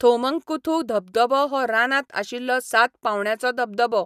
थोमंकुथू धबधबो हो रानांत आशिल्लो सात पांवड्याचो धबधबो.